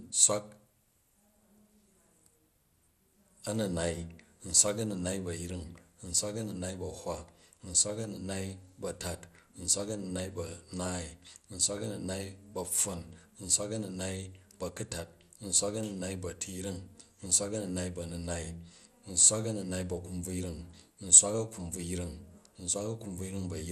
nswak a̱minai. Nswak a̱ninai bu ayring, nswak a̱minai bu a̱hwa, nswak a̱minai bu atat, nswak a̱minai a̱naai, nswak a̱minai bu a̱pfwon, nswak a̱minai a̱ku̱tat, nswak a̱minai bu a̱tiyring, nswak a̱minai bu a̱minai, nswak a̱minai bu a̱ku̱bvuyring, nswak a̱kubvuyring. Nswak a̱kubvuyring,